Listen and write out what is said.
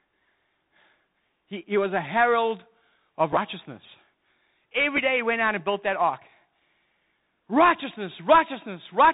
he, he was a herald of righteousness. Every day he went out and built that ark. Righteousness, righteousness,